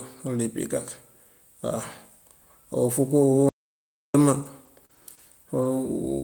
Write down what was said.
koowú liipwi kak. awú ufúungú ulëma